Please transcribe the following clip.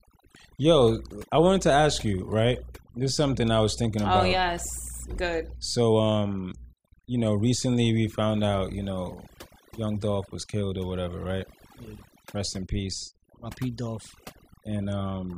Yo, I wanted to ask you, right? This is something I was thinking oh, about. Oh yes, good. So, um, you know, recently we found out, you know, young Dolph was killed or whatever, right? Yeah. Rest in peace. R.I.P. Dolph. And um,